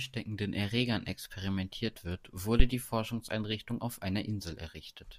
hochansteckenden Erregern experimentiert wird, wurde die Forschungseinrichtung auf einer Insel errichtet.